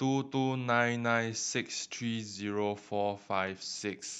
two two nine nine six three zero four five six